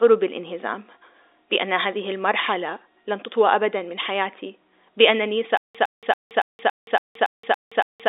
بالانهزام بأن هذه المرحلة لن تطوى أبدا من حياتي بأنني